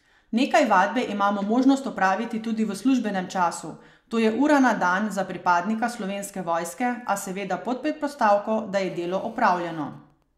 Nekaj vadbe imamo možnost opraviti tudi v službenem času, to je ura na dan za pripadnika Slovenske vojske, a seveda pod predpostavko, da je delo opravljeno.